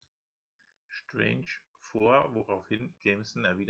Strange“ vor, woraufhin Jameson